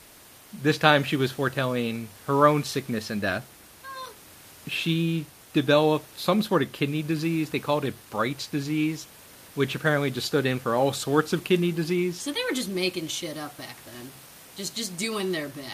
This time she was foretelling her own sickness and death. She developed some sort of kidney disease. They called it Bright's disease, which apparently just stood in for all sorts of kidney disease. So they were just making shit up back then. Just just doing their